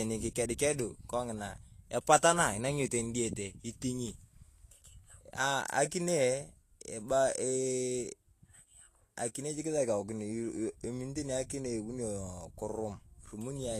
teni kekidukedu epatana enang’i iyong tani deyete akineee mmm eee akine jik esaki iyong akikokin nebunio kurum